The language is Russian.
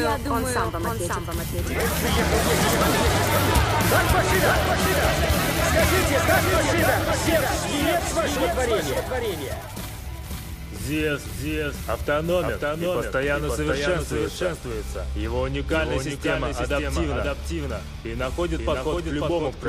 Я думаю, он сам вам ответит. Если я буду вместе с вами, Такмашидо! Скажите, так, Машина, Зевс свинец вашего творения? Зевс автономен и постоянно совершенствуется. Его уникальная система адаптивна и находит подход к